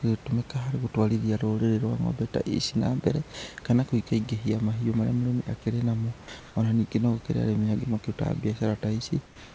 tũgĩgĩtũmĩka harĩ gũtwarithia rũrĩrĩ rwa ng'ombe ta ici na mbere, kana kũingaingĩhia mahiũ marĩa mũrĩmi akĩrĩ namo. O na ningĩ no gũkĩrĩ arĩmi angĩ makĩrutaga biacara ta ici